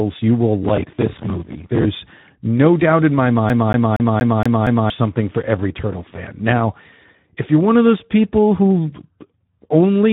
you will like this movie. There's no doubt in my mind there's something for every turtle fan. Now, if you're one of those people who only